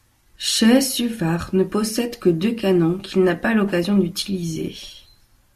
Şehsuvar ne possède que deux canons qu’il n’a pas l’occasion d’utiliser.